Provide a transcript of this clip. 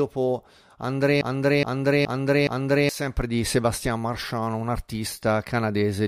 dopo andremo sempre di Sébastien Marchand, un artista canadese